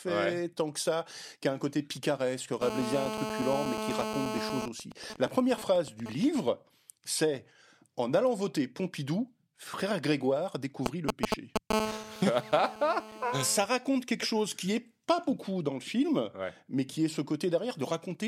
fait tant que ça, qui a un côté picaresque, rabelaisien, truculent, mais qui raconte des choses aussi. La première phrase du livre, c'est en allant voter Pompidou, frère Grégoire découvrit le péché. Euh, ça raconte quelque chose qui est pas beaucoup dans le film, mais qui est ce côté derrière de raconter